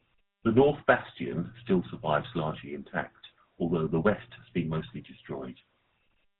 The north bastion still survives largely intact, although the west has been mostly destroyed.